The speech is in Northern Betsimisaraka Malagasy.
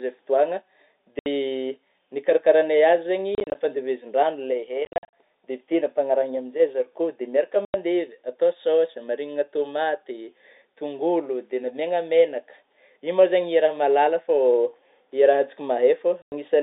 fotoagna, de nikarakaraignay azy zagny, nampandevezin-drano le hena, de avy teo nampanarahigna amin'zay zarikô, de miaraka mandevy atô sôsy, amarignina tômaty, tongolo de namiegna menaka, io moa zagny iaraha-malala fô hiarahantsika mahay fô